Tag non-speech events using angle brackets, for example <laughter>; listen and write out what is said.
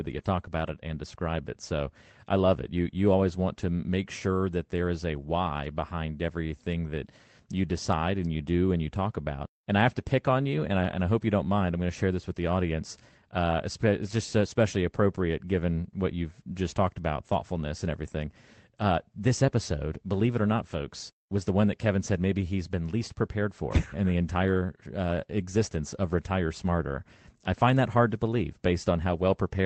that you talk about it and describe it. So I love it. You you always want to make sure that there is a why behind everything that you decide and you do and you talk about and I have to pick on you, and I and I hope you don't mind. I'm going to share this with the audience. Uh, it's just especially appropriate given what you've just talked about, thoughtfulness and everything. Uh, this episode, believe it or not, folks, was the one that Kevin said maybe he's been least prepared for <laughs> in the entire uh, existence of Retire Smarter. I find that hard to believe based on how well prepared